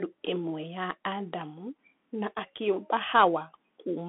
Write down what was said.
ĩmwe ya Adamu na akĩũmba Hawa kuuma